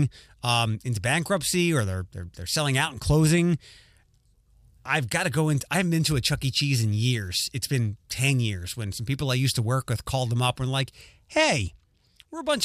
um, into bankruptcy or they're, they're, they're selling out and closing. I've got to go into. I haven't been to a Chuck E. Cheese in years. It's been ten years. When some people I used to work with called them up and like, "Hey, we're a bunch